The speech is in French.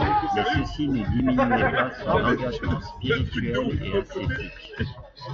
Mais ceci ne diminuait pas son engagement spirituel et ascétique.